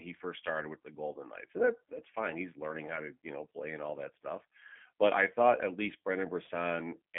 he first started with the Golden Knights, and that's that's fine. He's learning how to you know play and all that stuff. But I thought at least Brendan Brisson